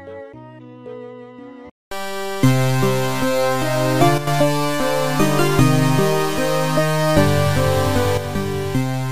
Música